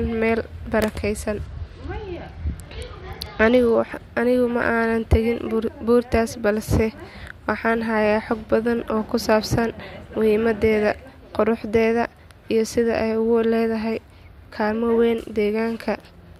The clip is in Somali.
meel barakeysan. Anigu ma aanan tegin buurtaas balse waxaan hayaa xog badan oo kusaabsan muhiimaddeeda, quruxdeeda iyo sida ay ugu leedahay kaalmo weyn deegaanka,